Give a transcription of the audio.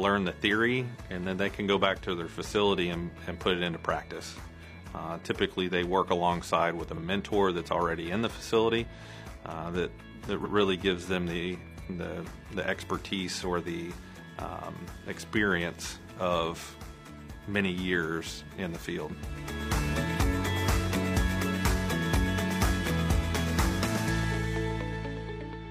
learn the theory, and then they can go back to their facility and, and put it into practice. Uh, typically they work alongside with a mentor that's already in the facility uh, that, that really gives them the, the, the expertise or the um, experience of many years in the field.